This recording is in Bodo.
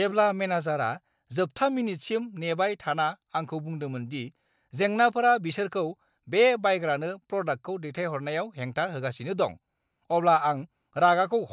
जेब्ला मेनेजारआ जोबथा मिनिटसिम नेबाय थाना आंखौ बुंदोंमोन दि जेंनाफोरा बिसोरखौ बे बायग्रानो प्रदाक्टखौ दैथायहरनायाव हेंथा होगासिनो दं, अब्ला आं रागाखौ